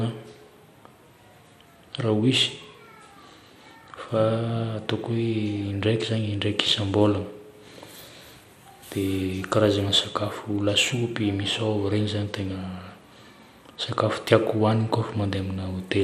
raha ho hisy. Fa ataoko hoe indraiky zagny, indraiky isam-bolana. Dia karazagna sakafo lasopy, misao, regny zagny tegna sakafo tiako hohaniko mandeha amina hôtely.